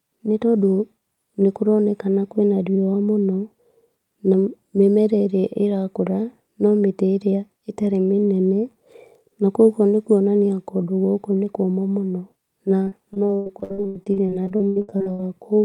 nĩ tondũ nĩ kũroneka kũrĩ na riua mũno, na mĩmera ĩrĩa ĩrakũra ta ĩrĩa ĩtarĩ mĩnene, na kũgwo nĩkwonania kũndũ gũkũ nĩ kũmũ mũno, na nogũkorwo gũtirĩ na andũ maikaraga kũu,